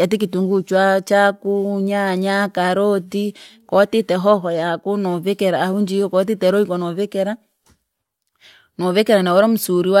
kati ikitunguru chwa chaku nyanga, karoti, kowatite hoho yaku novikira ahu njio kowatite royi konuvikira. Novikira naura musuri